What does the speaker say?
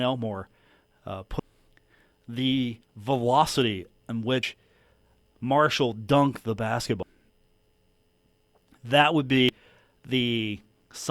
Elmore uh, put the velocity in which Marshall dunked the basketball. That would be the